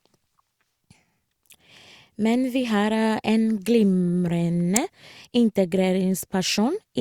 Men vi har en glimrende integreringsperson